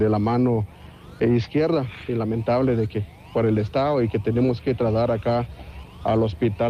la mano eh, izquierda y lamentable de que por el estado y que tenemos que trasladar acá al hospital